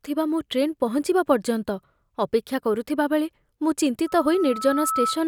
ଆସୁଥିବା ମୋ ଟ୍ରେନ୍ ପହଞ୍ଚିବା ପର୍ଯ୍ୟନ୍ତ ଅପେକ୍ଷା କରୁଥିବା ବେଳେ, ମୁଁ ଚିନ୍ତିତ ହୋଇ ନିର୍ଜନ ଷ୍ଟେସନ୍‌ର